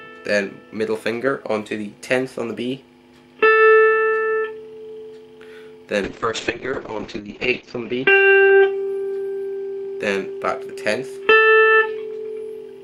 Then middle finger onto the 10th on the B. Then first finger onto the 8th on the B. Then back to the 10th